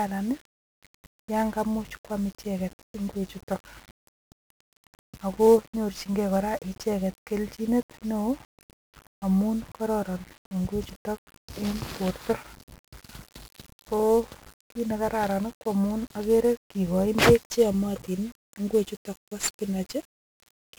nii yon kaimuch kwam icheket igwek chutok ako nyorchin gee koraa icheket keljinet neo amun kororon igwek chutok en borto, ko kit nekarara nii ko amun okere kikochin beek cheyomotin nii igwek chutok bo spinach